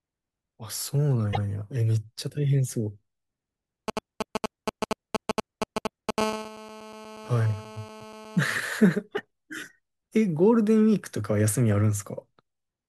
あ、そうなんや。え、めっちゃ大変そう。はい。え、ゴールデンウィークとかは休みあるんですか